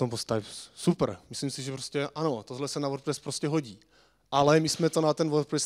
post types, super, myslím si, že prostě ano, tohle se na WordPress prostě hodí. Ale my jsme to na ten WordPress